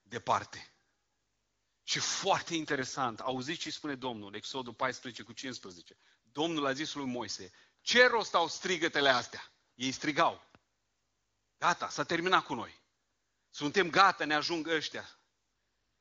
departe. Și foarte interesant, auziți ce spune Domnul, Exodul 14 cu 15. Domnul a zis lui Moise, ce rost au strigătele astea? Ei strigau. Gata, s-a terminat cu noi. Suntem gata, ne ajung ăștia.